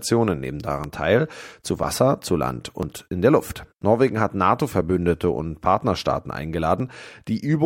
Nationen nehmen daran teil, zu Wasser, zu Land und in der Luft. Norwegen hat NATO-Verbündete und Partnerstaaten eingeladen. Die Übung